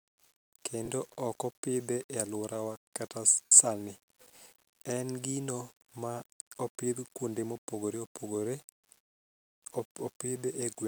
kendo okopidhe e alworawa kata sani, en gino ma opidh kuonde mopogore opogore opidhe e